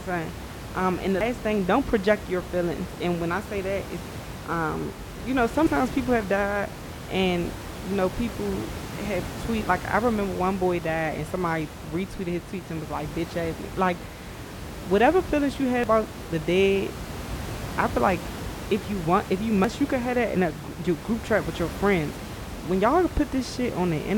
saying um, and the last thing, don't project your feelings. And when I say that, is um, you know, sometimes people have died, and you know, people have tweeted. Like I remember one boy died, and somebody retweeted his tweets and was like, "Bitch ass," nigga. like whatever feelings you had about the dead. I feel like if you want, if you must, you could have that in a your group chat with your friends. When y'all put this shit on the